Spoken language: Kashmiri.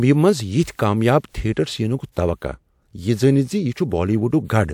منٛز یتھۍ کامیاب تھیٹر سینک توقع یہ زٲنتھ ز یہ چھ بالی ووڈک گڑ۔